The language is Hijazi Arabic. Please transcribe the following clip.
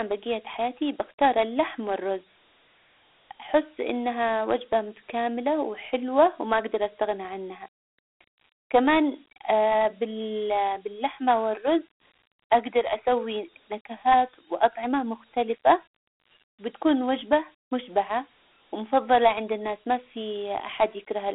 بجية حياتي بختار اللحم والرز، أحس إنها وجبة متكاملة وحلوة وما أجدر أستغنى عنها، كمان بال- باللحمة والرز أجدر أسوي نكهات وأطعمة مختلفة، بتكون وجبة مشبعة ومفظلة عند الناس، ما في أحد ي- يكره